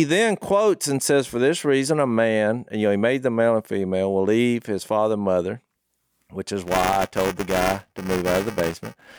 then quotes and says, For this reason, a man, you know, he made the male and female, will leave his father and mother, which is why I told the guy to move out of the basement,